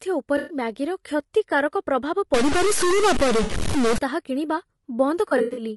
ଉପରେ 'ମ୍ୟାଗି'ର କ୍ଷତିକାରକ ପ୍ରଭାବ ପଡ଼ିପାରେ ଶୁଣିବା ପରେ ମୁଁ ତାହା କିଣିବା ବନ୍ଦ କରିଦେଲି।